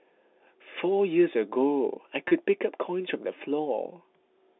four years ago I could pick up coins from the floor